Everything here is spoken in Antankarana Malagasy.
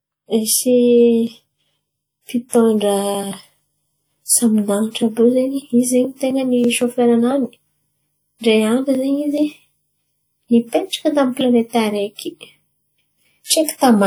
nisy olo itôndra sambon-danitra àby io zen̈y. Izen̈y ten̈a ny sofera nay, ndray andra zen̈y izy nipetraka taminy pilanety areky. Tsaiky tamana